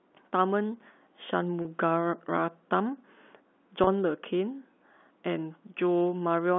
Tharman Shanmugaratnam John Le Cain and Jo Marion